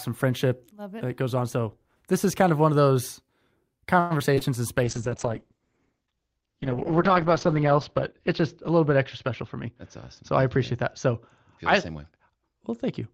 friendship that goes on. So this is kind of one of those conversations and spaces that's like you know, we're talking about something else, but it's just a little bit extra special for me. That's awesome. So I appreciate that. So I, same way. Well, thank you.